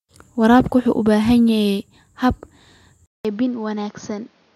Waraabka waxa uu u baahan yahay hab-qaybin wanaagsan.